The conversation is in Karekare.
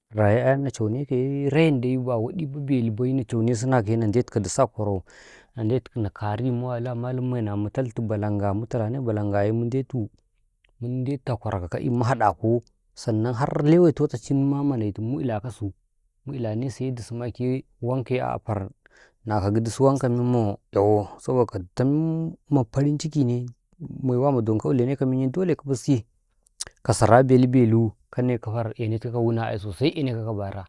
﻿rayi a'yam na cawkaw menno rayi dai wadi bai belu bai inna cawne suna kaye na ndetu ka dusus a kwara na ndetu na kari mu wali a malam maina mu taltu balanga mu tallane balangaye mu ndetu mu ndetu a kwaro ka ka'i mu hadakaw sannan har leye totachimma manetum mu ilakasu mu ilanesuya dusu make wankaye afar nako gidi su ditoh memma kyawo saboka ditoh memma mafe ma ako maiwa ma donko ilenakaw menyi dole ka biski ka sara belu-belu ka neko har enetikaw wune ai sosai enetikawka bara